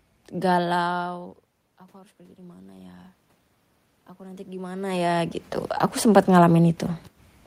galau aku harus kerja di mana ya aku nanti gimana ya gitu aku sempat ngalamin itu